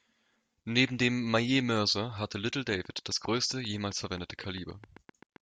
Neben dem Mallet Mörser hat Little David das größte jemals verwendete Kaliber.